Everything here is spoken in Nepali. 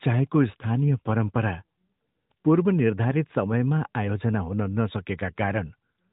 चाहेको स्थानीय परम्परा पूर्वनिर्धारित समयमा आयोजना हुन नसकेका कारण